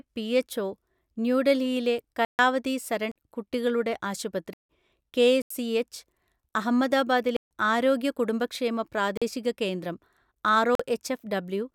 PHO, ന്യൂഡൽഹിയിലെ കലാവതി സരൺ കുട്ടികളുടെ ആശുപത്രി കെഎസ്സിഎച്ച്, അഹമ്മദാബാദിലെ ആരോഗ്യ കുടുംബക്ഷേമ പ്രാദേശിക കേന്ദ്രം ആർഒഎച്ച്എഫ്ഡബ്ല്യു